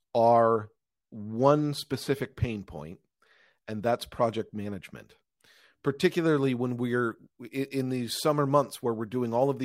are one specific pain point, and that's project management. Particularly when we're in these summer months where we're doing all of